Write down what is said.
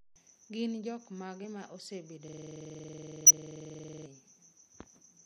Gin jok mage ma sebedo piny?